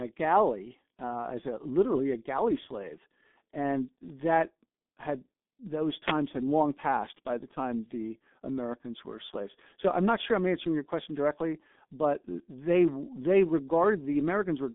a galley uh, as a literally a galley slave, and that had those times had long passed by the time the Americans were slaves. So I'm not sure I'm answering your question directly, but they they regarded the Americans